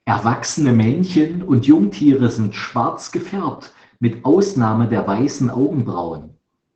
Erwachsene Männchen und Jungtiere sind schwarz gefärbt mit Ausnahme der weißen Augenbrauen.